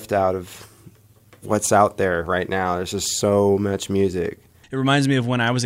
out of what's out there right now. There's just so much music. It reminds me of when I was a